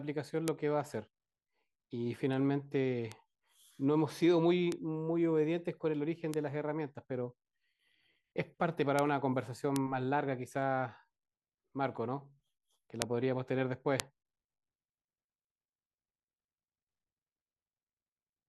aplicación lo que va a hacer. Y finalmente no hemos sido muy, muy obedientes con el origen de las herramientas, pero es parte para una conversación más larga, quizás, Marco, ¿no? Que la podríamos tener después.